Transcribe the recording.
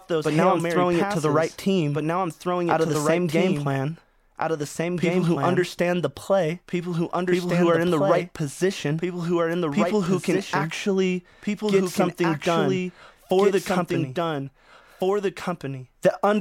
those Hail Mary passes, but now I'm throwing it to the right team out of the same game plan people who understand the play, people who are in the right position, people who can actually get something done for the company